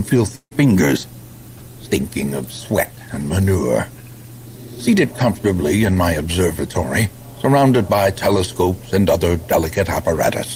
filthy fingers, stinking of sweat and manure. Seated comfortably in my observatory, surrounded by telescopes and other delicate apparatus,